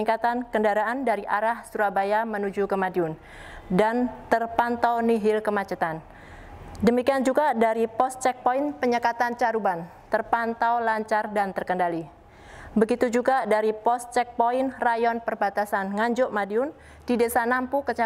peningkatan kendaraan dari arah Surabaya menuju ke Madiun dan terpantau nihil kemacetan. Demikian juga dari pos checkpoint penyekatan Caruban, terpantau lancar dan terkendali. Begitu juga dari pos checkpoint rayon perbatasan Nganjuk Madiun di Desa Nampu,